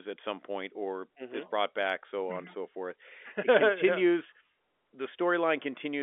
at some point or mm-hmm. is brought back, so on and mm-hmm. so forth. It continues. yeah the storyline continues